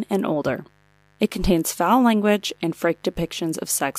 and older. It contains foul language and frank depictions of sex